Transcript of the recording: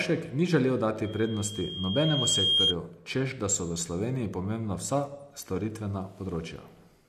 ni želel dati prednosti nobenemu sektorju, češ da so v Sloveniji pomembna vsa storitvena področja.